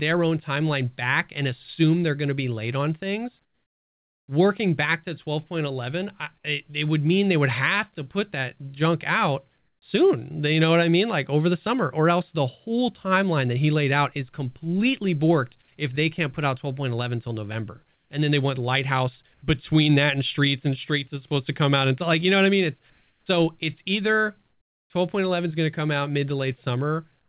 their own timeline back and assume they're going to be late on things, working back to 12.11, I, it, it would mean they would have to put that junk out soon. You know what I mean? Like over the summer, or else the whole timeline that he laid out is completely borked if they can't put out 12.11 until November. And then they want Lighthouse between that and Streets, and Streets is supposed to come out until like you know what I mean? It's so it's either 12.11 is going to come out mid to late summer,